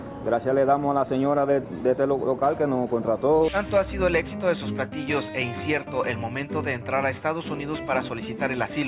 Gracias le damos a la señora de, este local que nos contrató. Tanto ha sido el éxito de sus platillos e incierto el momento de entrar a Estados Unidos para solicitar el asilo.